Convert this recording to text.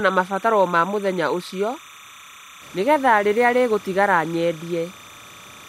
na mabataro ma mũthenya ũcio, nĩgetha rĩrĩa rĩgũtigara nyendie.